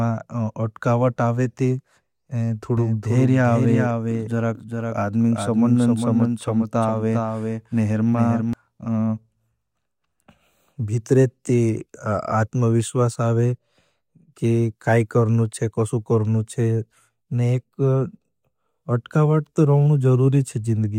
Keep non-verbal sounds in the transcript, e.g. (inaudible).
अट्कावाट आवे ती थोड़ू धेर्या आवे, आद्मिंग समन्यन समत चम्ता आवे, (hesitation) भीत्रे ती आत्मविश्वास आव। काई करनु चे, कसु करनु चे। एक अट्कावाट रोनु जरूरी है जिंदगी